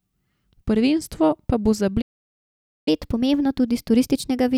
Prvenstvo pa bo za Bled pomembno tudi s turističnega